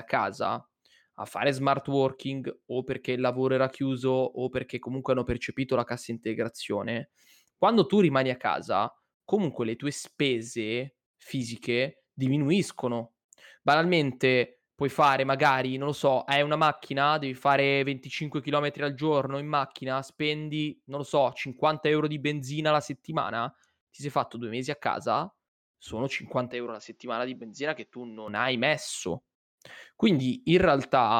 casa, a fare smart working o perché il lavoro era chiuso o perché comunque hanno percepito la cassa integrazione, quando tu rimani a casa, comunque le tue spese fisiche diminuiscono. Banalmente puoi fare magari, non lo so, hai una macchina, devi fare 25 km al giorno in macchina, spendi, non lo so, 50 euro di benzina la settimana, ti sei fatto due mesi a casa, sono 50 euro la settimana di benzina che tu non hai messo. Quindi in realtà